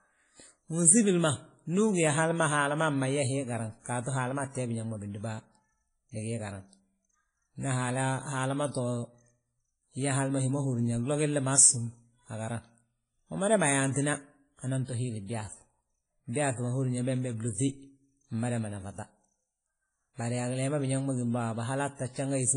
unsibili ma ndu ugí yaa hal ma Haala maa yyaa hii garaŋ gatu Haala maa tti yaa biñaŋ ma bindúba bigii garaŋ. Ndi Haala ma to, yaa hali ma hi ma húri yaa glo gilli maa ssúm agaraŋ umada bà yaantina anan to, hiili byaaŧ. Byaaŧi ma húri yaa bembe blúŧi, mmada ma nafata, bari a gilee ma biñaŋ ma gim bo waabo halaa tta janga yisa